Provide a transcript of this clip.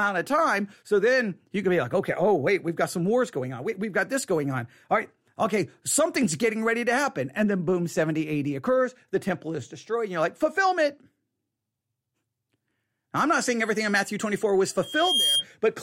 amount of time. So then you can be like, okay, oh, wait, we've got some wars going on. Wait, we've got this going on. All right, okay, something's getting ready to happen. And then boom, 70 AD occurs, the temple is destroyed, and you're like, fulfillment. Now, I'm not saying everything in Matthew 24 was fulfilled there, but